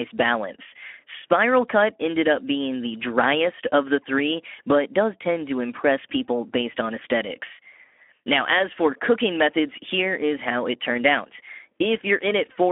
balance. Spiral cut ended up being the driest of the three, but does tend to impress people based on aesthetics. Now, as for cooking methods, here is how it turned out. If you're in it for